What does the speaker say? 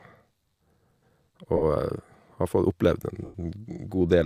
Og har fått opplevd en god del